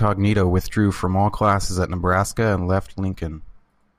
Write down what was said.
Incognito withdrew from all classes at Nebraska and left Lincoln.